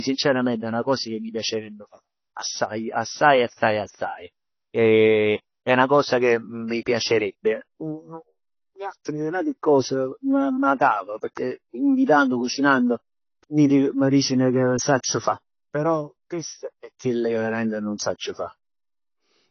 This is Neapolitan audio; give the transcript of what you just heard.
sinceramente è una cosa che mi piacerebbe fare assaje assaje assaje assaje e è 'na cosa che mi piacerebbe, un gli altri, ll'ate cos m- mà cavo pecchè ogni tanto cucinando m- m diceno ch' sacc fa, però chest è chell che verament nun sacc fa.